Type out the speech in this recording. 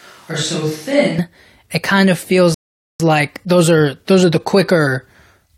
are so thin, it kind of feels like those are those are the quicker